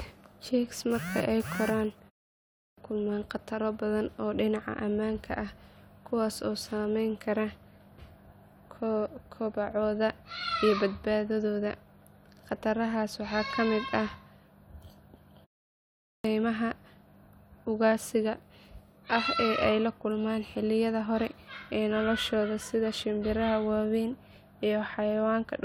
Chicks marka ay koraan waxay kulmaan khataro badan oo dhinaca ammaanka ah kuwaas oo saameyn kara kobacooda iyo badbaadooda. Khatarahaas waxaa ka mid ah duqeymaha ugaadhsiga ah ee ay la kulmaan xilliyada hore ee noloshooda sida shimbiraha waaweyn iyo xayawaanka